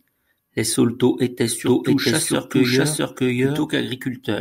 les Saulteaux étaient surtout chasseurs-cueilleurs plutôt qu'agriculteurs.